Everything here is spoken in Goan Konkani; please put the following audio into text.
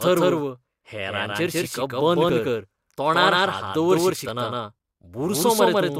अथर्व, हेरांचेर शिंकप बंद कर. तोंडार हात दवर शिंकतना. बुरसो मरे तूं.